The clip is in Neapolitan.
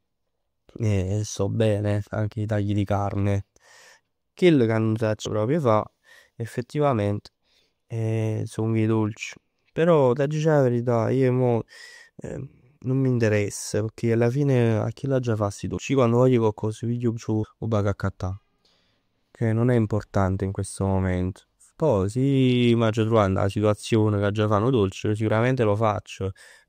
E so bene anche i tagli di carne. Chell ca nun sacc proprj fa effettivament song 'e dolci. Però t'aggia dicere 'a verità ij mo nun m'interessa, pecchè alla fine a chi l'aggia fa sti dolci? Io quann voglio coccos ij piglio e c' 'o vag accattà. Che non è importante in questo momento. Poj s' ij m'aggia truvà dint 'a situazione che aggia fa cocch'dolce, sicuramente lo faccio.